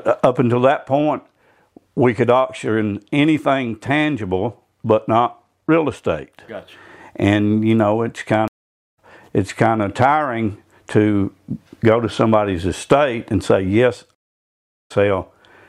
uh, up until that point, we could auction anything tangible, but not real estate. Gotcha. And you know, it's kind it's kind of tiring to go to somebody's estate and say, "Yes, sell."